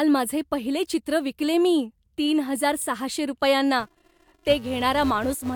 माझे पहिले चित्र विकले मी, तीन हजार सहाशे रुपयांना. ते घेणारा माणूस